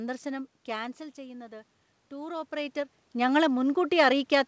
സന്ദർശനം കാന്‍സല്‍ ചെയ്യുന്നത് tour operator ഞങ്ങളെ മുൻകൂട്ടി അറിയിക്കാത്തത്